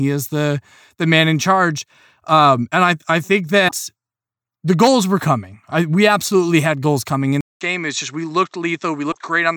He is the the man in charge, um, and I I think that the goals were coming. I, we absolutely had goals coming in this game. It's just we looked lethal. We looked great on